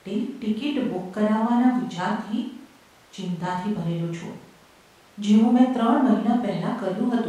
Ticket book કરાવવાના વિચારથી ચિંતાથી ભરેલો છું, જેવું મેં ત્રણ મહિના પહેલાં કર્યું હતું.